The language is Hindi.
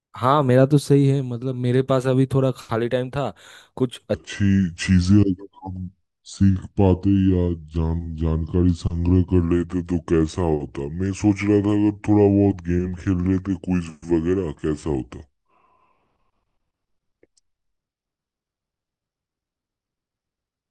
हाँ मेरा तो सही है मतलब मेरे पास अभी थोड़ा खाली टाइम था कुछ अच्छी चीजें अगर हम सीख पाते या जान जानकारी संग्रह कर लेते तो कैसा होता मैं सोच रहा था अगर थोड़ा बहुत गेम खेल लेते क्विज वगैरह कैसा होता